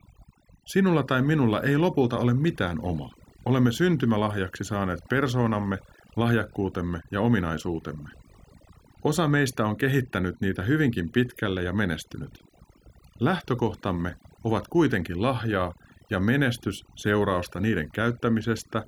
Sinulla tai minulla ei lopulta ole mitään omaa. Olemme syntymälahjaksi saaneet persoonamme, lahjakkuutemme ja ominaisuutemme. Osa meistä on kehittänyt niitä hyvinkin pitkälle ja menestynyt. Lähtökohtamme ovat kuitenkin lahjaa ja menestys seurausta niiden käyttämisestä